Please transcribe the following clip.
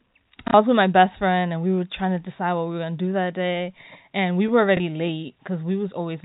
I was with my best friend and we were trying to decide what we were gonna do that day, and we were already late because we was always